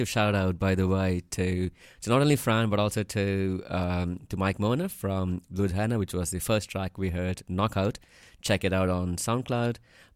shout out, by the way, to, to not only Fran, but also to um, to Mike Mona from Bloodhanna, which was the first track we heard, Knockout. Check it out on SoundCloud.